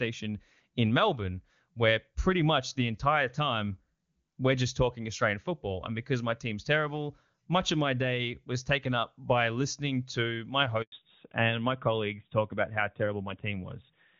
station in Melbourne, where pretty much the entire time we're just talking Australian football. And because my team's terrible, much of my day was taken up by listening to my hosts and my colleagues talk about how terrible my team was